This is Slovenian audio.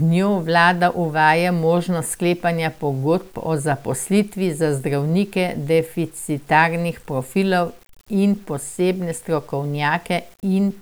njo vlada uvaja možnost sklepanja pogodb o zaposlitvi za zdravnike deficitarnih profilov in posebne strokovnjake in